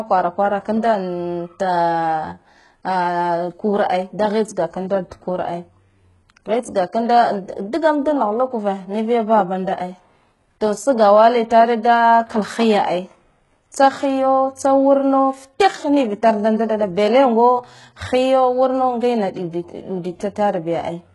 kwarakwara kanda da kur ai da hitsga kanda tkur ai hitsga kanda dgamdga da nah lukuve nava yi babanda ai to sgawalitar da kalhiya ai tsa hiyoo, tsawurno ftihnivi tar da ndada ndaɗo belengo hiyo wurno ngena ɗuditar bi ai